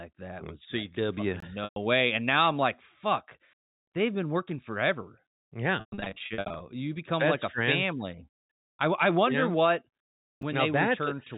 that mm, was CW. Like, no way. And now I'm like, fuck, they've been working forever. Yeah. On that show. You become Best like a friends. family. I, I wonder yeah. what when now they return a, to